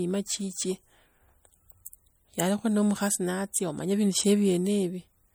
mima. chichwe. yalikho na omukhasi na achie